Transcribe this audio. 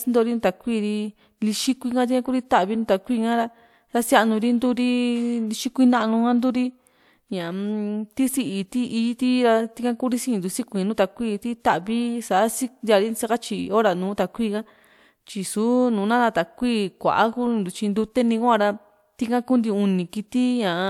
sinto ri nùùtakui ri lixikui ha ri Kuri tavi nùù takui ha´ra sianu ri ntuuri lixikui nanu ka nturi ñaa-m ti sí´i ti íí ti ra tika Kuri sinintiu sikui nùù takui ti tavi sa sintiari ntisakatyi hora nùù takui ka tyi i´su nu na´naa takui kuaa kuu ñuu ntiu tyi ntute ni huara tika kuu nti uni kiti ñaa